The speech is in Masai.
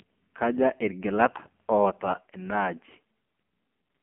Kaja irgilat oota ina aji?